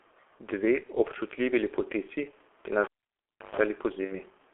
Dve občutljivi lepotici, ki nas očarali pozimi.